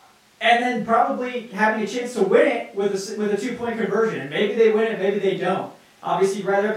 and then probably having a chance to win it with a with a two point conversion. And maybe they win it, maybe they don't. Obviously, you'd rather have the